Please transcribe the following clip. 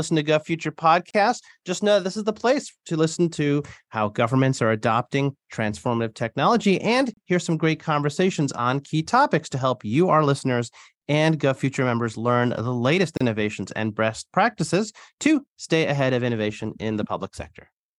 listening to Gov Future podcast, just know this is the place to listen to how governments are adopting transformative technology and hear some great conversations on key topics to help you, our listeners, and Future members learn the latest innovations and best practices to stay ahead of innovation in the public sector.